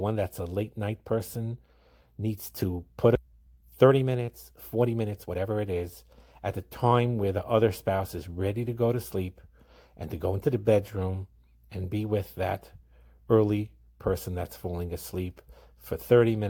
one that's a late night person, needs to put 30 minutes, 40 minutes, whatever it is, at the time where the other spouse is ready to go to sleep and to go into the bedroom and be with that early person that's falling asleep for 30